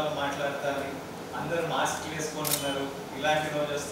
మాట్లాడతారు అందరూ మాస్క్ వేసుకొని ఉన్నారు ఇలాంటి రోజలుస్తుందని